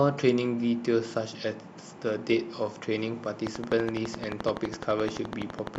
all training details such as the date of training participant list and topics covered should be properly